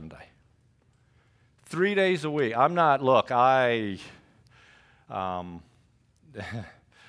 Sunday. Three days a week. I'm not, look, I. Um,